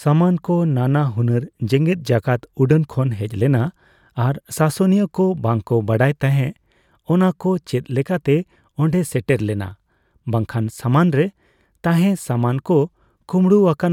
ᱥᱟᱢᱟᱱ ᱠᱚ ᱱᱟᱱᱟ ᱦᱩᱱᱟᱹᱨ ᱡᱮᱜᱮᱫ ᱡᱟᱠᱟᱛ ᱩᱰᱟᱹᱱ ᱠᱷᱚᱱ ᱦᱮᱡᱞᱮᱱᱟ ᱟᱨ ᱥᱟᱥᱚᱱᱤᱭᱟᱹ ᱠᱚ ᱵᱟᱝ ᱠᱚ ᱵᱟᱰᱟᱭ ᱛᱟᱦᱮᱸ, ᱚᱱᱟ ᱠᱚ ᱪᱮᱫ ᱞᱮᱠᱟᱛᱮ ᱚᱸᱰᱮ ᱥᱮᱴᱮᱨ ᱞᱮᱱᱟ ᱵᱟᱝᱠᱷᱟᱱ ᱥᱟᱢᱟᱱ ᱨᱮ ᱛᱟᱦᱮᱸ ᱥᱟᱢᱟᱱ ᱠᱚ ᱠᱳᱢᱲᱳ ᱟᱠᱟᱱᱟ